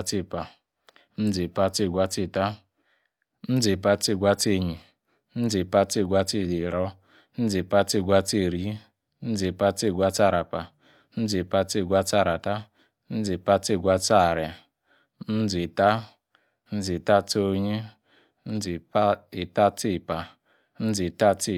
mzi-epa-atiegu-atieta, mzi-epa-atiegu atienyi, mzi-epa-atiegu-atiero, mzi-tpa-atiegu-atieri, mzi-epa-atiegu-atiearapa, mzi-epa-ategu-atiearata, mzi-epa-ategu-atiearanyin, mzi-epa-ategu-atiegu Mzi-eta, mzi-eta-atieonyi, mzi-eta-atiepa, mzi-eta-atienyin,